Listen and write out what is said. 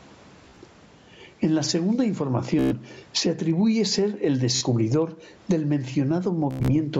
En la segunda información se atribuye ser el descubridor del mencionado movimiento